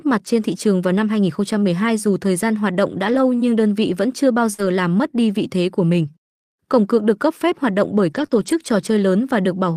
mặt trên thị trường vào năm 2012 dù thời gian hoạt động đã lâu nhưng đơn vị vẫn chưa bao giờ làm mất đi vị thế của mình. Cổng cược được cấp phép hoạt động bởi các tổ chức trò chơi lớn và được bảo